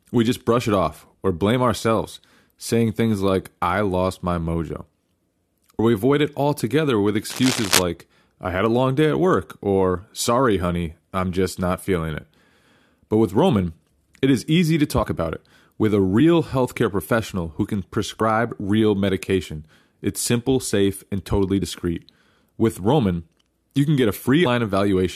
we just brush it off or blame ourselves, saying things like, I lost my mojo. we avoid it altogether with excuses like, I had a long day at work, or sorry, honey, I'm just not feeling it. But with Roman, it is easy to talk about it with a real healthcare professional who can prescribe real medication. It's simple, safe, and totally discreet. With Roman, you can get a free online evaluation